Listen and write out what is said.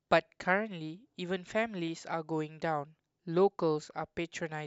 but currently even families are going down locals are patronising